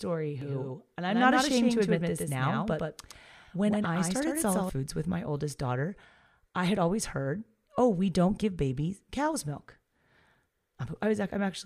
story, who, and I'm not ashamed to admit this now, but when I started Solid Foods with my oldest daughter, I had always heard oh, we don't give babies cow's milk. I was I'm actually